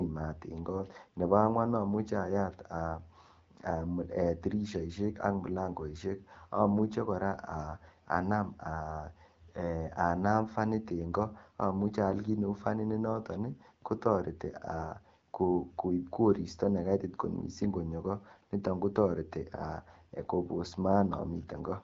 mat eng kot nepo angwan amuche ayat dirishoishek ak milangoishek amuche kora anam fanit eng kot amuchi aal kiit ne fanit ne noton kotoreti koip koristo nekaitit kot mising konyo kot niton kotoreti kopos maat nekamiten kot.